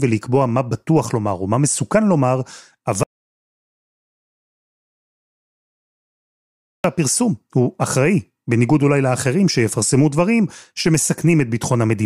ולקבוע מה בטוח לומר ומה מסוכן לומר, עבר שהפרסום הוא אחראי, בניגוד אולי לאחרים שיפרסמו דברים שמסכנים את ביטחון המדינה.